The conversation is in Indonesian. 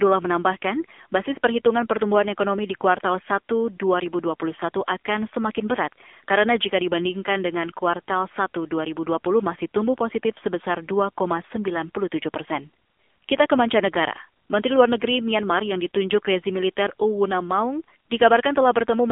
Abdullah menambahkan, basis perhitungan pertumbuhan ekonomi di kuartal 1 2021 akan semakin berat karena jika dibandingkan dengan kuartal 1 2020 masih tumbuh positif sebesar 2,97 persen. Kita ke mancanegara. Menteri Luar Negeri Myanmar yang ditunjuk rezim militer Uwuna Maung dikabarkan telah bertemu